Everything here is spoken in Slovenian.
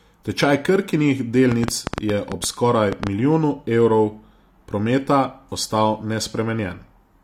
Tečaj Krkinih delnic je ob skoraj milijonu evrov prometa ostal nespremenjen.